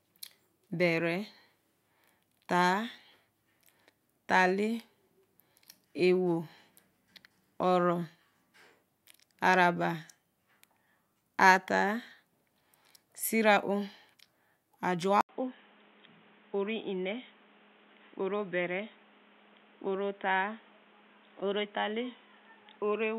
bere tue. tale ɛro o'ro araba a'teh sira-o aju'a-o a-one a'o bere a'o tae a'o tale a'o ɛro